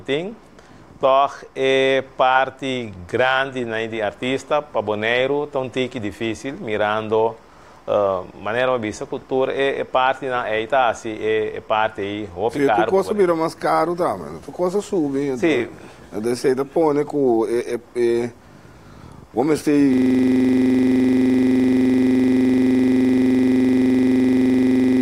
tem toch é parte grande né, de artista, paboneiro, tão tique difícil, mirando uh, maneira de a cultura é, é parte na é assim é, é parte aí, roupa Sim, Tu costa vira mais caro, tá, mano. Tu costa subir. Sim. Desce da pone com é é vamos é, ter carga.